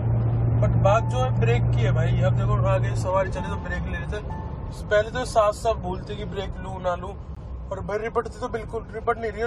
but बात जो है ब्रेक की है भाई अब देखो आगे सवारी चले तो ब्रेक ले रहे थे पहले तो साफ साफ बोलते कि ब्रेक लूँ ना लूँ और भाई रिपटती तो बिल्कुल रिपट नहीं रही है